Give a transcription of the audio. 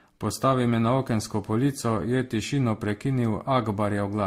Postavi me na okensko polico, je tišino prekinil Akbarjev